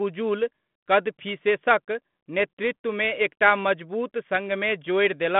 कुजुल कदफिसेसक नेतृत्वमे एकटा मजबूत सङ्घमे जोड़ि देलक।